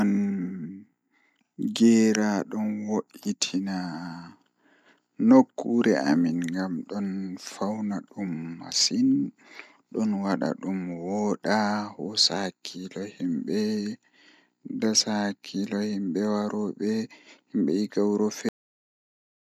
don geera don woittina nokkure amin ngam don woitina dum masin, Don wada dum hoosa hakkilo mabbe dasa hakkilo himbe waroobe himbe egaa feere